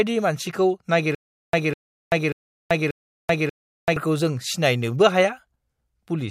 मानसिखौ नागिरनायनि जायफोरखौ जों सिनायनोबो हाया? (पुलिस)